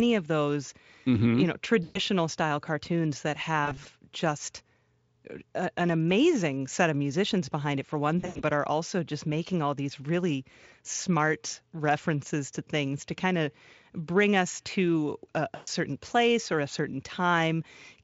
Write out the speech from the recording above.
any of those, mm-hmm. you know, traditional style cartoons that have just a, an amazing set of musicians behind it for one thing, but are also just making all these really smart references to things to kind of bring us to a, certain place or a certain time.